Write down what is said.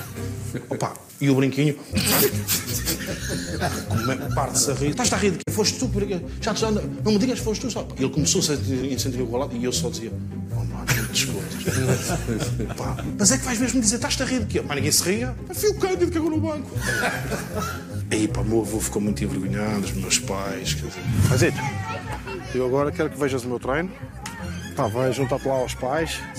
Opa, e o brinquinho? Como é Parte-se a rir. Estás a rir de quê? Foste tu, porque... já te anda. Não me digas, foste tu. Só. Ele começou a sentir, o igualado e eu só dizia: Oh, mano, desculpas. Opa! mas é que vais mesmo dizer: Estás a rir de quê? Mas ninguém se ria. Fui o Cândido que cagou no banco. Aí, pá, meu avô ficou muito envergonhado, os meus pais. Quer dizer. Mas é, eu agora quero que vejas o meu treino. Pá, vai juntar-te lá aos pais. Se